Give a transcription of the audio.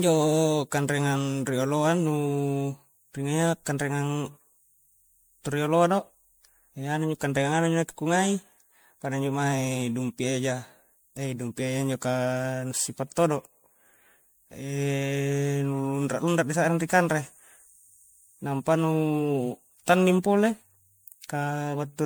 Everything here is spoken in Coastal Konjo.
injo kanreangan rioloa nu ringaia kanreangan tu rioloa do, anu kanreangang anu nakke ku ngai pada injo mae dumpi eja dumpi eja injo ka nu'sipa todo, nu lunra-lunra disakring ri kanre nampa nu tanning pole ka battu